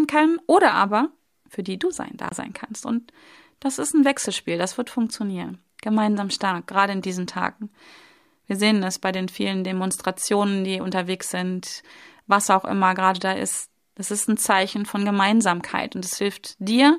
können oder aber für die du sein da sein kannst. Und das ist ein Wechselspiel, das wird funktionieren. Gemeinsam stark, gerade in diesen Tagen. Wir sehen das bei den vielen Demonstrationen, die unterwegs sind, was auch immer gerade da ist. Das ist ein Zeichen von Gemeinsamkeit und es hilft dir,